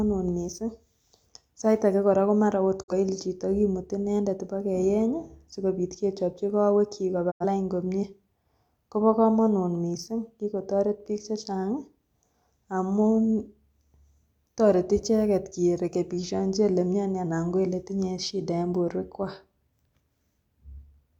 mising , sait akee komara oot koil chito kimuti inendet ibakeyeny sikobit kechopchi kowekyik koba lain komnye, kobokomonut mising, kikotoret biik chechang amun toreti icheket kerekebishonji elemioni anan ko eletinye shida en borwekwak.